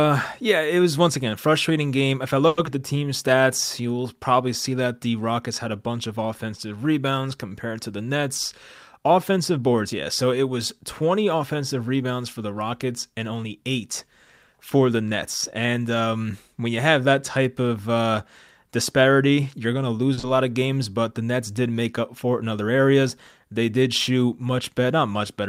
uh, yeah, it was once again a frustrating game. If I look at the team stats, you'll probably see that the Rockets had a bunch of offensive rebounds compared to the Nets. Offensive boards, yeah. So it was 20 offensive rebounds for the Rockets and only eight for the Nets. And um, when you have that type of uh, disparity, you're going to lose a lot of games. But the Nets did make up for it in other areas. They did shoot much better, not much better,